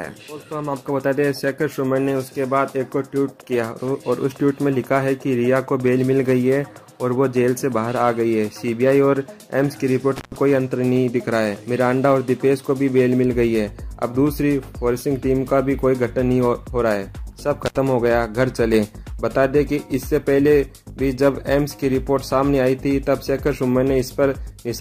है दोस्तों हम आपको बता दें शेखर सुमन ने उसके बाद एक को ट्वीट किया और उस ट्वीट में लिखा है कि रिया को बेल मिल गई है और वो जेल से बाहर आ गई है सीबीआई और एम्स की रिपोर्ट कोई अंतर नहीं दिख रहा है मिरांडा और दीपेश को भी बेल मिल गई है अब दूसरी फोर्सिंग टीम का भी कोई गठन नहीं हो, हो रहा है सब खत्म हो गया घर चले बता दें कि इससे पहले भी जब एम्स की रिपोर्ट सामने आई थी तब शेखर सुमन ने इस पर